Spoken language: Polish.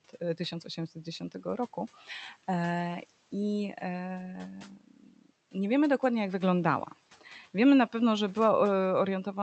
1810 roku e, i e, nie wiemy dokładnie, jak wyglądała. Wiemy na pewno, że była e, orientowana